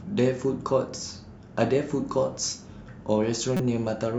There Food Courts Are There Food Courts Or restaurants near Mattar